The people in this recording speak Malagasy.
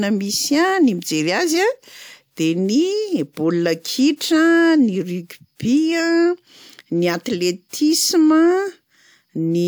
misy ahy ny mijery azy a de ny baolina kitra, ny rugby a, ny atletisma, ny